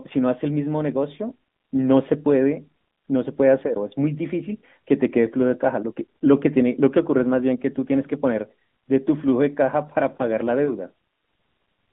si no hace el mismo negocio, no se puede, no se puede hacer, o es muy difícil que te quede flujo de caja. Lo que, lo que tiene, lo que ocurre es más bien que tú tienes que poner de tu flujo de caja para pagar la deuda.